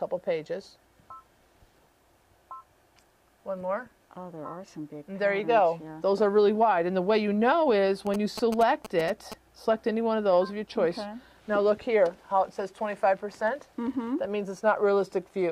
couple pages. One more. Oh, there are some big. there you go. Yeah. Those are really wide. And the way you know is when you select it, select any one of those of your choice. Okay. Now look here, how it says 25%. percent mm -hmm. That means it's not realistic view.